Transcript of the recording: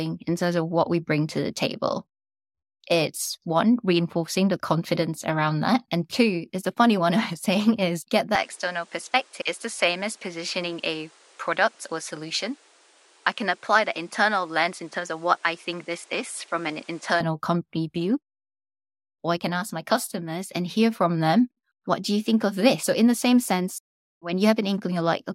in terms of what we bring to the table it's one, reinforcing the confidence around that. And two is the funny one I was saying is get the external perspective. It's the same as positioning a product or solution. I can apply the internal lens in terms of what I think this is from an internal company view. Or I can ask my customers and hear from them, what do you think of this? So, in the same sense, when you have an inkling, you're like,